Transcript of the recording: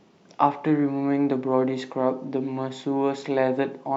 after removing the body scrub the masseur slathered on